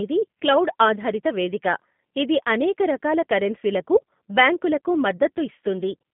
అనేది క్లౌడ్ ఆధారిత వేదిక, ఇది అనేక రకాల కరెన్సీలకు, బ్యాంకులకు మద్దతు ఇస్తుంది.